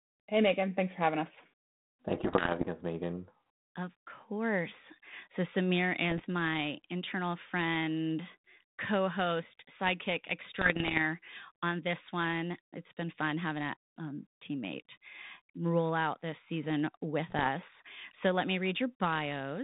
Hey, Megan. Thanks for having us. Thank you for having us, Megan. Of course. So, Sameer is my internal friend, co host, sidekick extraordinaire on this one. It's been fun having a um, teammate roll out this season with us. So let me read your bios.